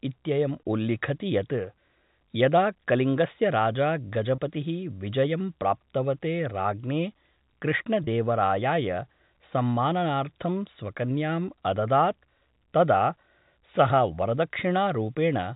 इत्ययम् उल्लिखति यत् यदा कलिङ्गस्य राजा गजपतिः विजयं प्राप्तवते राज्ञे कृष्णदेवरायाय सम्माननार्थं स्वकन्याम् अददात् तदा सः वरदक्षिणारूपेण